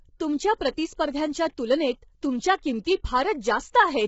तुमच्या प्रतिस्पर्ध्यांच्या तुलनेत तुमच्या किंमती फारच जास्त आहेत.